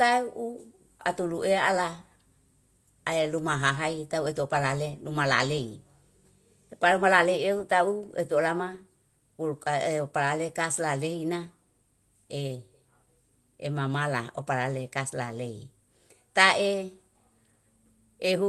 tau u atuluea ala aye luma hahae tawuetu palale luma lalei. Pal luma lalei euw tauu etu olama ulkaeu palale kaslaleina e mamala opalale kaslalei. Tae ehu